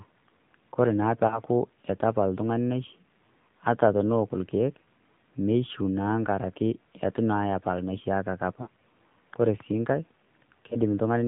Kore naa peeaku eitu epal ltung'ani naishi hata tonowok lolo keek meishiu naa nkaraki eitu naa epal naishiakaki apa. Kore sii nkae, keidim ltung'ani